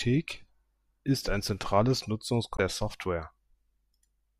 Bibliothek ist ein zentrales Nutzungskonzept der Software.